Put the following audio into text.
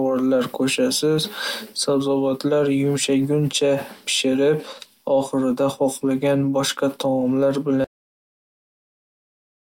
ziravorlar qo'shasiz. Sabzavotlar yumshaguncha pishirib, oxirida xohlagan boshqa taomlar bilan